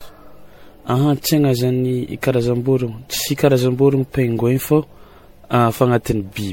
Anhan! Tsaignazany karazam-bôrogno tsy karazam-bôrogno paingouin fao afa agnatiny